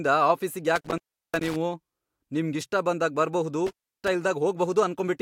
ಆಫೀಸಿಗ್ ಯಾಕ್ ನೀವು? ನಿಮ್ಗಿಷ್ಟ ಬಂದಾಗ್ ಬರ್ಬಹುದು ಇಲ್ದಾಗ್ ಹೋಗ್ಬಹುದು ಅನ್ಕೊಂಡ್ಬಿಟಿದೀರ?